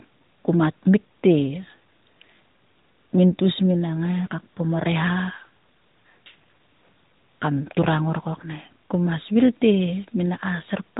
ka ma tmukte min tgus min nak ngai ka kpom o reha kam turang ngor ko knaik kuma svil te minak serpak